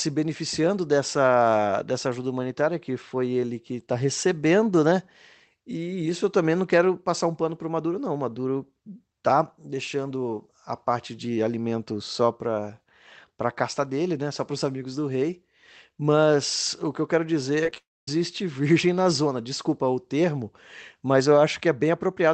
se beneficiando dessa, dessa ajuda humanitária, que foi ele que está recebendo, né? E isso eu também não quero passar um pano para o Maduro, não. Maduro tá deixando a parte de alimento só para a casta dele, né? Só para os amigos do rei. Mas o que eu quero dizer é que existe virgem na zona. Desculpa o termo, mas eu acho que é bem apropriado